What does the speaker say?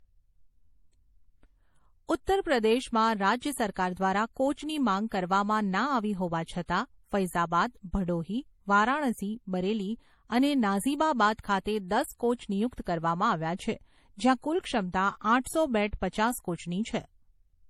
ઉત્તરપ્રદેશમાં, રાજ્ય સરકાર દ્વારા કોચની માંગ કરવામાં ના આવી હોવા છતાં, ફૈઝાબાદ, ભડોહી, વારાણસી, બરેલી અને નાઝીબાબાદ ખાતે દસ કોચ નિયુક્ત કરવામાં આવ્યા છે જ્યાં કુલ ક્ષમતા આઠસો બેડ પચાસ કોચની છે.